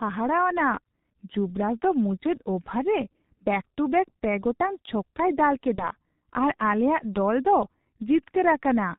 ᱦᱟᱦᱟᱲᱟᱣᱟᱱᱟᱜ ! ᱡᱩᱵᱳᱨᱟᱡ ᱫᱚ ᱢᱩᱪᱟᱹᱫ ᱳᱵᱷᱟᱨ ᱨᱮ ᱵᱮᱠ ᱴᱩ ᱵᱮᱠ ᱯᱮ ᱜᱚᱴᱟᱝ ᱪᱷᱚᱠᱠᱟᱭ ᱫᱟᱞ ᱠᱮᱫᱟ ᱟᱨ ᱟᱞᱮᱭᱟᱜ ᱫᱚᱞ ᱫᱚ ᱡᱤᱛᱠᱟᱹᱨ ᱟᱠᱟᱱᱟ ᱾